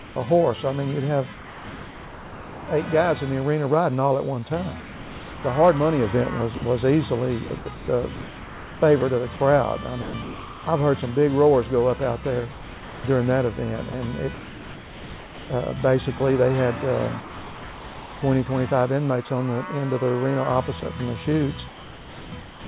a horse. I mean, you'd have eight guys in the arena riding all at one time. The hard money event was, was easily the, the favorite of the crowd. I mean, I've heard some big roars go up out there during that event, and it uh, basically they had uh, 20, 25 inmates on the end of the arena opposite from the chutes.